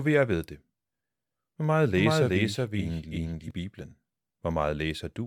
vil jeg ved det. Hvor meget læser vi egentlig i Bibelen? Hvor meget læser du